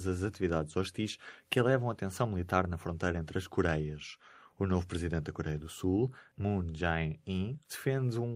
as atividades hostis que elevam a tensão militar na fronteira entre as Coreias. O novo presidente da Coreia do Sul, Moon Jae-in, defende um